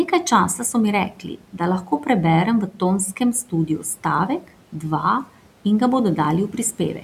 nekaj časa so mi rekli, da lahko preberem v tonskem studiu stavek, dva in ga bodo dali v prispevek.